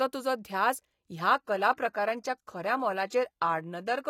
तुजो ध्यास ह्या कला प्रकारांच्या खऱ्या मोलाचेर आडनदर